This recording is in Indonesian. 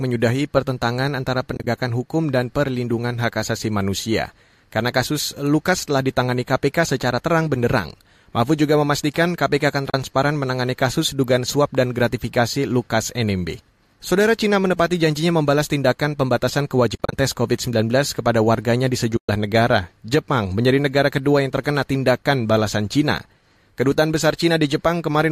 menyudahi pertentangan antara penegakan hukum dan perlindungan hak asasi manusia. Karena kasus Lukas telah ditangani KPK secara terang benderang. Mahfud juga memastikan KPK akan transparan menangani kasus dugaan suap dan gratifikasi Lukas NMB. Saudara Cina menepati janjinya membalas tindakan pembatasan kewajiban tes COVID-19 kepada warganya di sejumlah negara. Jepang menjadi negara kedua yang terkena tindakan balasan Cina. Kedutaan Besar Cina di Jepang kemarin